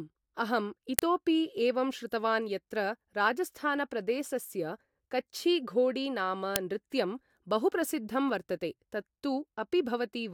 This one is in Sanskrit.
अहम् इतोपि एवं श्रुतवान् यत्र राजस्थानप्रदेसस्य कच्छीघोड़ीनाम नृत्यं बहुप्रसिद्धं वर्तते तत् तु अपि भवति